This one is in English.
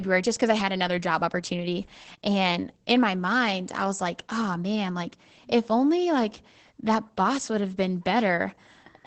February just because I had another job opportunity. And in my mind, I was like, oh man, like if only like that boss would have been better.